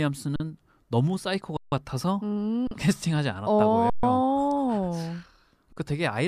윌리엄스는 너무 사이코 같아서 음. 캐스팅하지 않았다고 해요. 어. 그 되게